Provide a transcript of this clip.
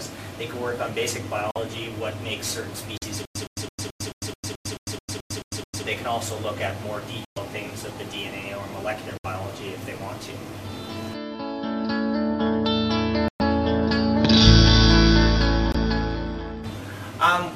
they can work on basic biology, what makes certain species of they can also look at more detailed things of the DNA or molecular biology if they want to.